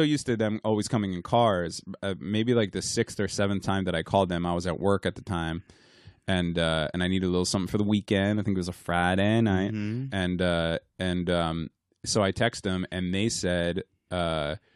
used to them always coming in cars. Uh, maybe like the sixth or seventh time that I called them, I was at work at the time. And uh, and I needed a little something for the weekend. I think it was a Friday night, mm-hmm. and uh, and um, so I texted them, and they said, uh,